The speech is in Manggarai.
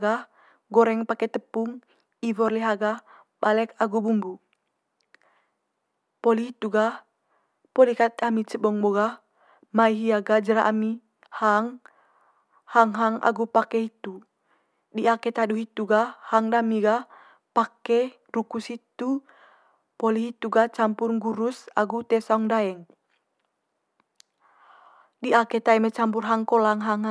gah goreng pake tepung, iwo'r liha gah balek agu bumbu. Poli hitu gah poli kat ami cebong bo gah mai hia gah jera ami hang, hang hang agu pake hitu. Di'a keta du hitu gah hang dami gah pake, rukus hitu, poli hitu gah campur nggurus agu ute saung ndaeng. Di'a keta eme campur hang kolang hang